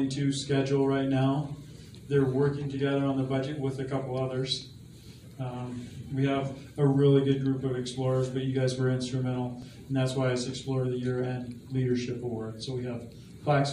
22 schedule right now. They're working together on the budget with a couple others. Um, we have a really good group of explorers, but you guys were instrumental, and that's why it's Explorer of the Year and Leadership Award. So we have plaques